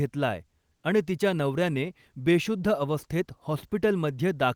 घेतलाय आणि तिच्या नवऱ्याने बेशुद्ध अवस्थेत हॉस्पिटलमध्ये